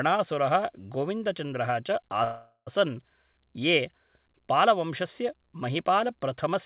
रणासुरः गोविन्दचन्द्रः च आसन् ये पालवंशस्य महिपालप्रथमस्य